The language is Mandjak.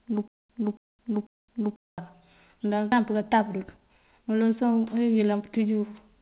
uwar ndáh ngëlamp kátáb dël. Uloŋ sáh apurir uyëlan pëënţíj